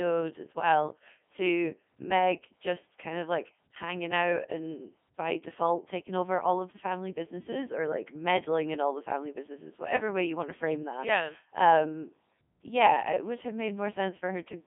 widowed as well, to Meg just kind of like hanging out and by default taking over all of the family businesses or like meddling in all the family businesses, whatever way you want to frame that. Yeah. Um yeah, it would have made more sense for her to